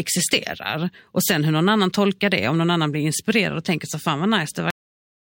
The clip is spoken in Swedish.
existerar. Och sen hur någon annan tolkar det, om någon annan blir inspirerad och tänker så fan vad nice det verkar